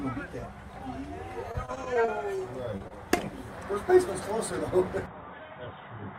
gonna beat that. First was closer though. That's true.